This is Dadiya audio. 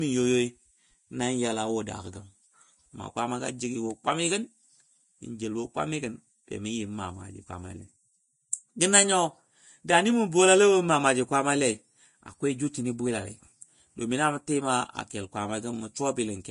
nai nan yala wo a dago amma kwaama tikai n jel wo kwami gən bame mamaji kwaamai le gə nyo dani mə bola le wo mə ma maaji kwaamai le akwaitəni. bwilalei namʊ. tim a kel kwaamai mu suwa bɨlaənkel